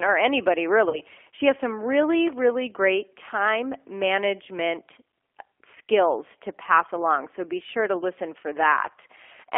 or anybody really, she has some really, really great time management uh, skills to pass along. So be sure to listen for that.